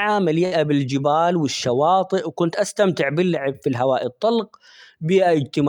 مليئة بالجبال ،والشواطئ وكنت استمتع باللعب في الهواء الطلق، بيئة اجتماعية